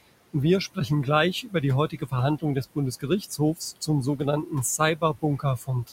Und wir sprechen gleich über die heutige Verhandlung des Bundesgerichtshofs zum sogenannten Cyberbunker von